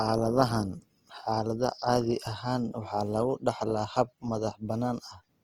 Xaaladahan, xaalada caadi ahaan waxa lagu dhaxlaa hab madax-bannaani ah.